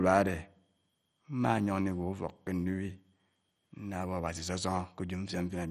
ádè mmayòng ndi gwó ufòk kè ndubi nnà bò ábási sòsòngò kè utòm mfin